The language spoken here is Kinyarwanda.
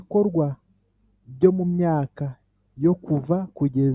bikorwa byo mu myaka yo kuva kugeza